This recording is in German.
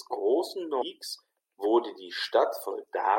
Großen Kriegs wurde die Stadt von Soldaten